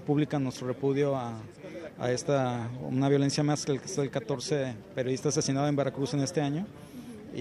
pública nuestro repudio a, esta, una violencia más que el que el 14 periodista asesinado en Veracruz en este año